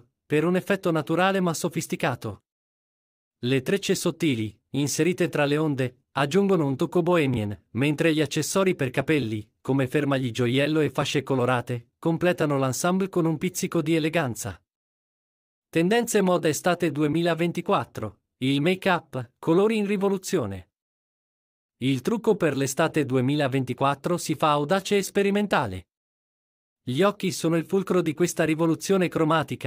per un effetto naturale ma sofisticato. Le trecce sottili, inserite tra le onde, aggiungono un tocco bohemian, mentre gli accessori per capelli, come fermagli gioiello e fasce colorate, completano l'ensemble con un pizzico di eleganza. Tendenze moda estate 2024. Il make-up, colori in rivoluzione. Il trucco per l'estate 2024 si fa audace e sperimentale. Gli occhi sono il fulcro di questa rivoluzione cromatica,